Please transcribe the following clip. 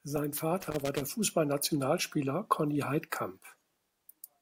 Sein Vater war der Fußball-Nationalspieler Conny Heidkamp.